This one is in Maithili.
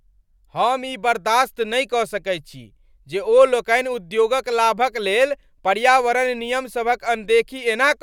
हम ई बर्दाश्त नहि कऽ सकैत छी जे ओ लोकनि उद्योगक लाभक लेल पर्यावरण नियमसभक अनदेखी एना